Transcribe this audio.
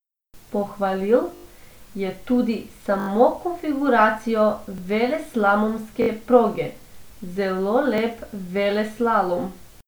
Pohvalil je tudi samo konfiguracijo veleslalomske proge: "Zelo lep veleslalom.